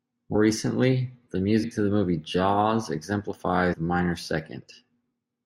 More recently, the music to the movie "Jaws" exemplifies the minor second.